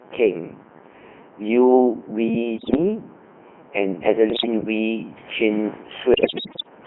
Keng Liew Wee Mee and Adelene Wee Chin Suan